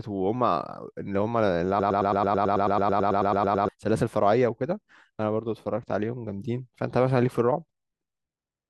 وهم اللي هم اللي سلاسل فرعيه وكده انا برضو اتفرجت عليهم جامدين فانت مثلا ليك في الرعب